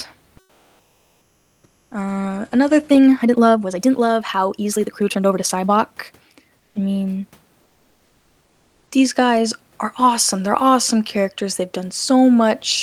Uh, another thing I didn't love was I didn't love how easily the crew turned over to Sybok. I mean, these guys are awesome. They're awesome characters. They've done so much